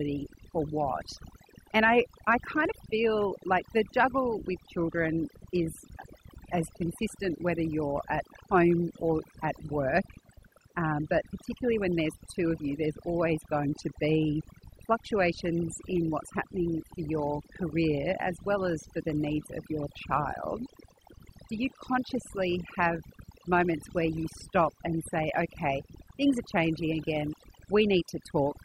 for what. And I, I kind of feel like the juggle with children is as consistent whether you're at home or at work. Um, but particularly when there's two of you, there's always going to be fluctuations in what's happening for your career as well as for the needs of your child. Do you consciously have moments where you stop and say, okay, things are changing again? We need to talk